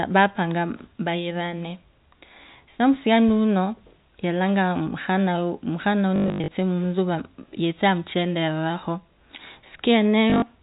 vayirane, so omusiani ilno yalanga omu omukhana mutsu yetse amuchenderirakhu, isiku yeneyo,